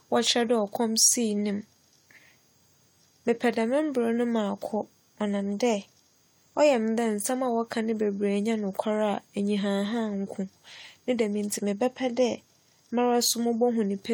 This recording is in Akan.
wͻkyerɛ dɛ ͻkͻm sii no mu. Mepɛ dɛm mber no makͻ ͻnam dɛ ͻyɛ me dɛ nsɛm a wͻka no beberee nnyɛ nokwar a enyihaahaa nko. Ne dɛm ntsi mebɛpɛ dɛ mara so mobohu no